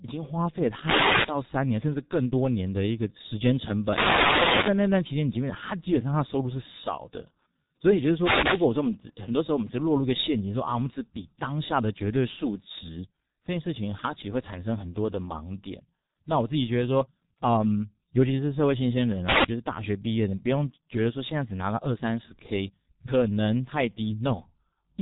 已经花费了他两到三年，甚至更多年的一个时间成本。他在那段期间里面，他基本上他收入是少的。所以就是说，如果说我们很多时候我们只落入个陷阱，说啊，我们只比当下的绝对数值这件事情，它其实会产生很多的盲点。那我自己觉得说，嗯，尤其是社会新鲜人啊，就是大学毕业的，不用觉得说现在只拿到二三十 K 可能太低。No，